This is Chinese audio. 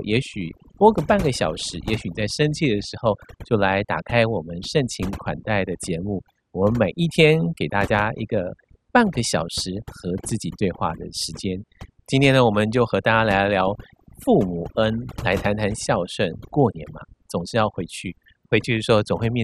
也许播个半个小时，也许你在生气的时候就来打开我们盛情款待的节目，我们每一天给大家一个半个小时和自己对话的时间。今天呢，我们就和大家来聊。父母恩，来谈谈孝顺。过年嘛，总是要回去，回去的时候总会面